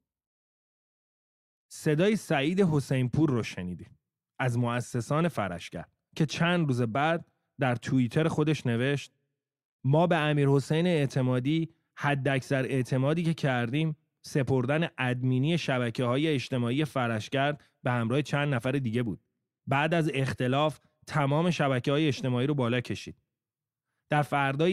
صدای سعید پور رو شنیدیم از مؤسسان فرشگر که چند روز بعد در توییتر خودش نوشت ما به امیر حسین اعتمادی اکثر اعتمادی که کردیم سپردن ادمینی شبکه های اجتماعی فرشگرد به همراه چند نفر دیگه بود. بعد از اختلاف تمام شبکه های اجتماعی رو بالا کشید. در فردای